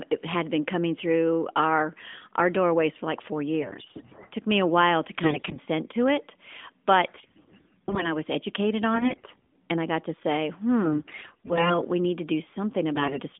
it had been coming through our our doorways for like 4 years. It took me a while to kind of consent to it, but when I was educated on it, and I got to say, hmm, well, we need to do something about a